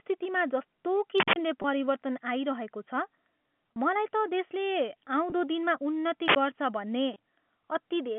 स्थितिमा जस्तो किसिमले परिवर्तन आइरहेको छ, मलाई त देशले आउँदो दिनमा उन्नति गर्छ भन्ने अति